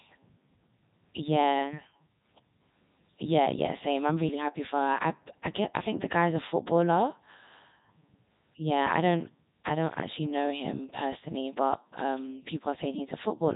Yeah, yeah, yeah, same. I'm really happy for her. I I get I think the guy's a footballer. Yeah, I don't I don't actually know him personally, but um people are saying he's a footballer,